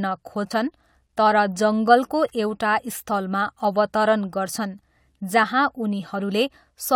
खोज्छन् तर जङ्गलको एउटा स्थलमा अवतरण गर्छन् जहाँ उनीहरूले